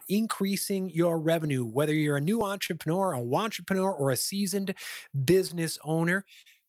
increasing your revenue, whether you're a new entrepreneur, a entrepreneur, or a seasoned business owner,